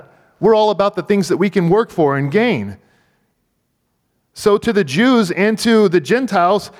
We're all about the things that we can work for and gain. So, to the Jews and to the Gentiles,